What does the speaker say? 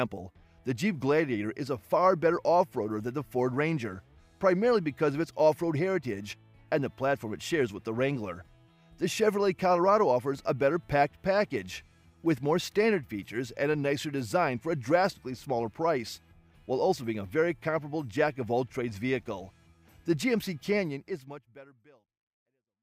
example, the Jeep Gladiator is a far better off roader than the Ford Ranger, primarily because of its off road heritage and the platform it shares with the Wrangler. The Chevrolet Colorado offers a better packed package, with more standard features and a nicer design for a drastically smaller price while also being a very comparable jack of all trades vehicle. The GMC Canyon is much better built and has a